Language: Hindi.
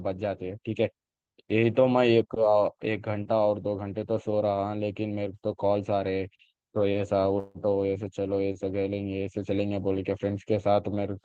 बज जाते हैं ठीक है यही तो मैं एक एक घंटा और दो घंटे तो सो रहा हूँ लेकिन मेरे को तो कॉल्स आ रहे तो ऐसा उठो ऐसे चलो ऐसे खेलेंगे ऐसे चलेंगे बोल के फ्रेंड्स के साथ मेरे को